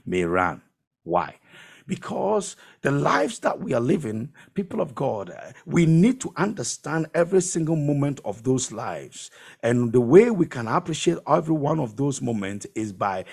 may run. Why? Because the lives that we are living, people of God, uh, we need to understand every single moment of those lives. And the way we can appreciate every one of those moments is by